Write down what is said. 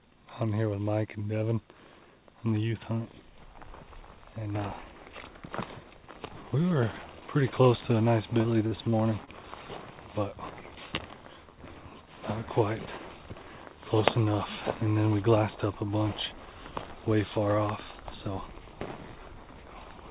I'm here with Mike and Devin on the youth hunt. And uh, we were pretty close to a nice billy this morning, but not quite close enough. And then we glassed up a bunch way far off, so